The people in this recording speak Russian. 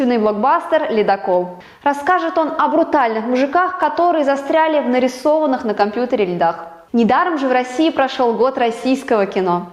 блокбастер «Ледокол». Расскажет он о брутальных мужиках, которые застряли в нарисованных на компьютере льдах. Недаром же в России прошел год российского кино.